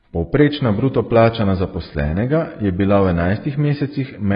Povprečna bruto plača na zaposlenega je bila v enajstih mesecih